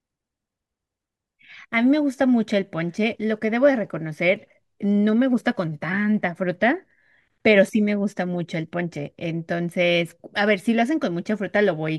A mí me gusta mucho el ponche. Lo que debo de reconocer, no me gusta con tanta fruta, pero sí me gusta mucho el ponche. Entonces, a ver, si lo hacen con mucha fruta, lo voy